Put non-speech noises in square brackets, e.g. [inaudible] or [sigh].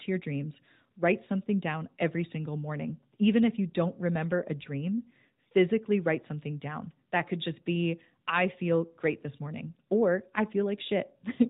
into your dreams, write something down every single morning. Even if you don't remember a dream, physically write something down. That could just be, I feel great this morning, or I feel like shit. [laughs]